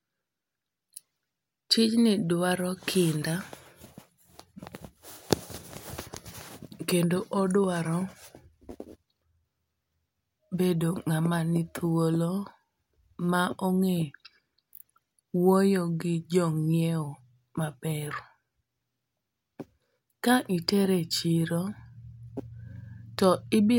Tijni dwaro kinda kendo odwaro bedo ng'ama ni thuolo ma ong'eyo wuoyo gi jo ng'iew maber. Ka itere e chiro to ibiro